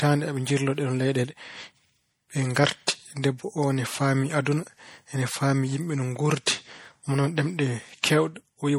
hitaande aɓe njirloo ɗeeɗoo leyɗeele. Ɓe ngarti debbo oo ina faamii aduna, ina faamii yimɓe no nguurdi. Omo nana ɗemɗe keewɗe. O wiy